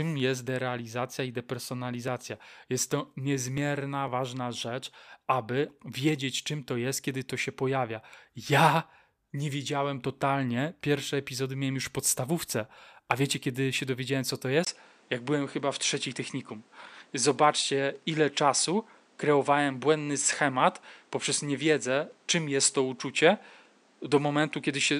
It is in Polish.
czym jest derealizacja i depersonalizacja. Jest to niezmierna ważna rzecz, aby wiedzieć, czym to jest, kiedy to się pojawia. Ja nie wiedziałem totalnie, pierwsze epizody miałem już w podstawówce, a wiecie, kiedy się dowiedziałem, co to jest? Jak byłem chyba w trzeciej technikum. Zobaczcie, ile czasu kreowałem błędny schemat poprzez niewiedzę, czym jest to uczucie, do momentu, kiedy się